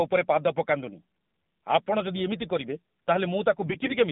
ଉପରେ ପାଦ ପକାନ୍ତୁନି! ଆପଣ ଯଦି ଏମିତି କରିବେ, ତା'ହେଲେ ମୁଁ ତା'କୁ ବିକିବି କେମିତି!